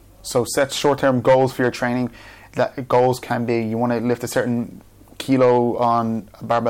So set short term goals for your training. That goals can be you want to lift a certain kilo on a barbell